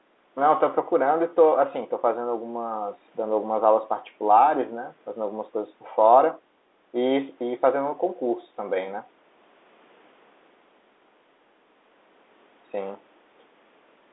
Não, estou procurando e tô, assim, tô fazendo algumas, dando algumas aulas particulares, né? Fazendo algumas coisas por fora. E, e fazendo concurso também, né? Sim.